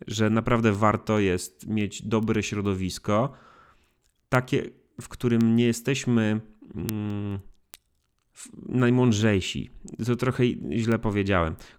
że naprawdę warto jest mieć dobre środowisko, takie, w którym nie jesteśmy mm, najmądrzejsi. To trochę źle powiedziałem.